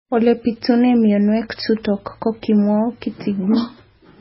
Ole pitune mionwek chutok ko kimwau kitig'�n